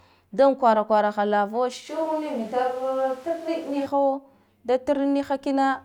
da kwaraha kwara lavo shuru ni tare triɗ niho da trid niha kina